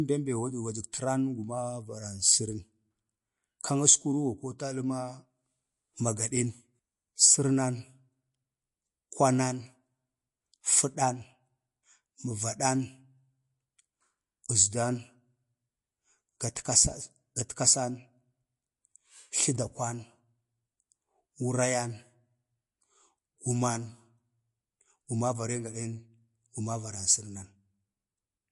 dək təran gumaavaran sərən. kan əskuru wa kota li ma magadən, sərənan, kwanan, fədən, ma vadan, əzdan, gatkasan, tlədakwan, wurayan, guman, gumaa varo gadən, gumavaransərənan.